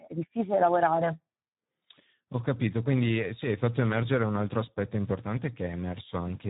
è, eh, è difficile lavorare. Ho capito, quindi eh, sì, hai fatto emergere un altro aspetto importante che è emerso anche